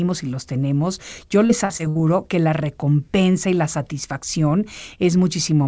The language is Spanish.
y los tenemos, yo les aseguro que la recompensa y la satisfacción es muchísimo